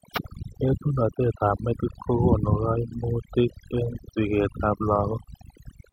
Etunotet ab metit kokonu kaimutik eng siket ab lakok.